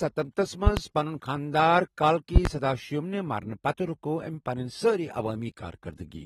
ستنمتَس منٛز پنِنہِ خانٛدار کالکی سداشیوم نہِ مرنہٕ پتہٕ رُکٲوۍ أمۍ پنٕنۍ سٲری عوٲمی کارکَردٕگیہِ